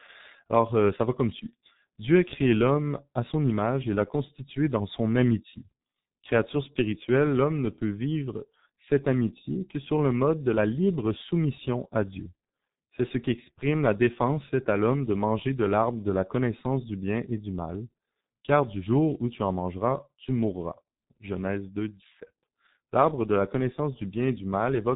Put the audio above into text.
Alors ça va comme suit. Dieu a créé l'homme à son image et l'a constitué dans son amitié. Créature spirituelle, l'homme ne peut vivre cette amitié que sur le mode de la libre soumission à Dieu. C'est ce qu'exprime la défense faite à l'homme de manger de l'arbre de la connaissance du bien et du mal, car du jour où tu en mangeras, tu mourras. Genèse 2, 17. L'arbre de la connaissance du bien et du mal évoque